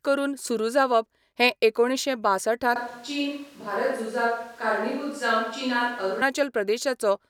परतून सुरू जावप हें एकुणशे बासठांत चीन भारत झुजाक कारणीभूत जावन चीनान अरुणाचल प्रदेशाचो